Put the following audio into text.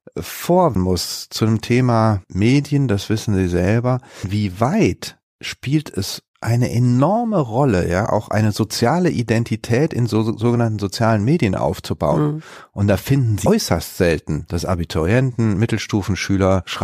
vorwerfen muss zu dem Thema Medien, das wissen Sie selber, inwieweit spielt es eine enorme Rolle, ja, auch eine soziale Identität in so, sogenannten sozialen Medien aufzubauen. Mhm. Und da finden sie äußerst selten, dass Abiturienten, Mittelstufenschüler